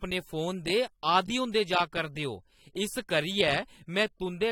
अपने फोन दा झस्स बधदा जा करदा ऐ इस करियै में तुं'दे